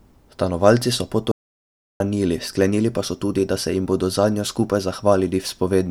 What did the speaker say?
Stanovalci so po planili, sklenili pa so tudi, da se jim bodo zanjo skupaj zahvalili v spovednici.